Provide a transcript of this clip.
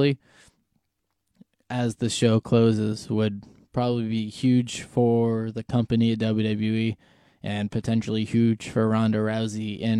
as the show closes, would probably be huge for the company at WWE and potentially huge for Ronda Rousey in